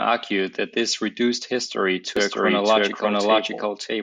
argued that this reduced history to "a chronological table".